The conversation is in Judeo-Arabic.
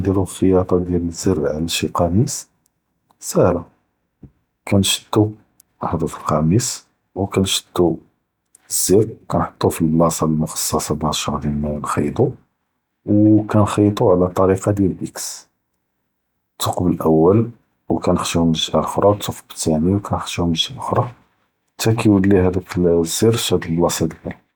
נדרו אלחייאטה דיאל אלז’רענד שי קמיס, סאהלה, כנתשדו אח’פר אלקמיס ו כנתשדו אלז’ר ו כנהטו פ אלבלאסה אלמחקסה באש נחייאטו, ו כנהייאטו עלא אלת’וריקה דיאל אקס, אלת’וקב אלאואל ו כנק’שו מן אלג’יהה לחר, אלת’וקב אלת’אני ו כנק’שו מן אלג’יהה לחר, חתה כיוולי הד’אק אלז’ר שד אלבלאסה דיאלהא.